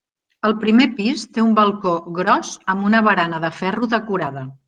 El primer pis té un balcó gros amb una barana de ferro decorada.